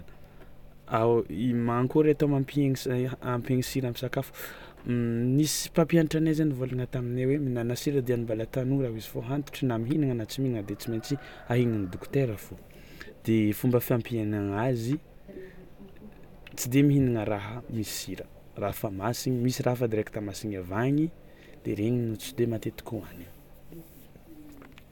I mankôry atao mampihegny s- ampihegny sira am'sakafo nisy mpampianatranay zany nivôlagna taminay hoe mihinana sira dieny mbola tanory hozy fao antitry na mihinagna na tsy mihinagna de tsy maintsy ahegnan'ny dokotera fao de fomba fampihenagna azy tsy de mihinagna raha misy sira, raha fa masigny misy raha fa direkta masigna avy agny de regny no tsy de matetiky hohanina.